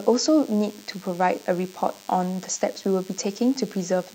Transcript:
also need to provide A report on the steps we will be taking to preserve